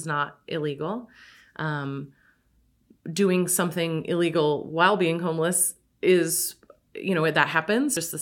not illegal. Um, doing something illegal while being homeless is, you know, that happens just the